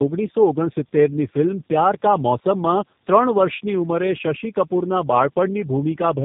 ઓગણીસો ઓગણસિત્તેરની ફિલ્મ 'પ્યાર કા મૌસમ'માં ત્રણ વર્ષની ઉંમરે શશિ કપૂરના બાળપણની ભૂમિકા